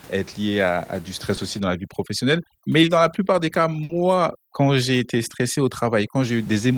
être lié à, du stress aussi dans la vie professionnelle. Mais dans la plupart des cas, moi, quand j'ai été stressé au travail, quand j'ai eu des